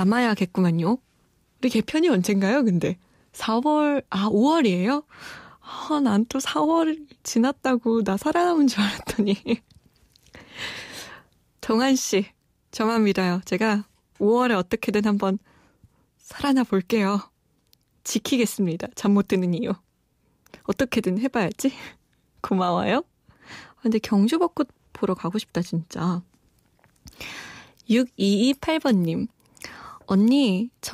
살아남아야겠구만요. 우리 개편이 언젠가요 근데? 4월, 아, 5월이에요? 아, 난 또 4월 지났다고 나 살아남은 줄 알았더니. 정한 씨, 저만 믿어요. 제가 5월에 어떻게든 한번 살아나 볼게요. 지키겠습니다. 잠 못 드는 이유. 어떻게든 해봐야지. 고마워요. 아, 근데 경주 벚꽃 보러 가고 싶다, 진짜. 6228번님. 언니, 저